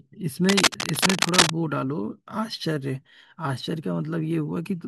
इसमें इसमें थोड़ा वो डालो आश्चर्य आश्चर्य का मतलब ये हुआ कि